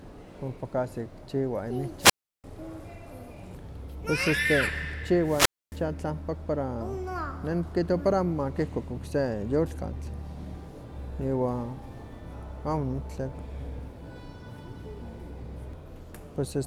ompa kasi kichiwa inihcha, pues este kichiwa tlakpak para neh nikihtowa para amo makikuak okse yolktatl, iwa amo nihmati tleka. Pues